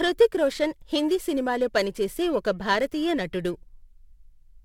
హృతిక్ రోషన్ హిందీ సినిమాలో పని చేసే ఒక భారతీయ నటుడు.